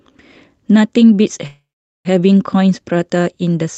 nothing beats having Coins Prata in the